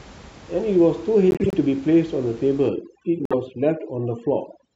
as it was too heavy to be placed on the table it was left on the floor